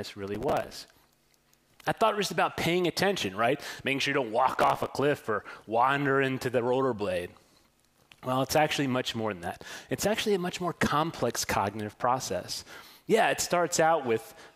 really was. I thought it was about paying attention, right? Making sure you don't walk off a cliff or wander into the rotor blade. Well, it's actually much more than that. It's actually a much more complex cognitive process. Yeah, it starts out with